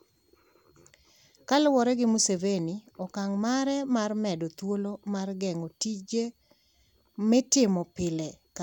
Kaluwore gi Museveni, okang' mare mar medo thuolo mar geng'o tije mitimo pile ka